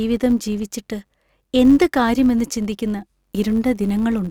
ജീവിതം ജീവിച്ചിട്ട് എന്ത് കാര്യം എന്ന് ചിന്തിക്കുന്ന ഇരുണ്ട ദിനങ്ങളുണ്ട്.